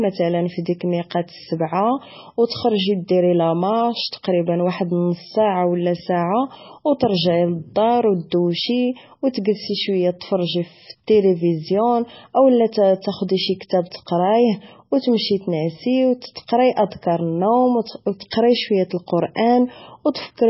مثلا فديك ميقات السبعة و تخرجي ديري لامارش تقريبا واحد نص ساعة و لا ساعة و ترجعي للدار و دوشي وتكلسي شوية تفرجي فالتلفزيون او لا تاخدي شي كتاب تقرايه و تمشي تنعسي و تقراي ادكار النوم و تقراي شوية القرٱن و تفكري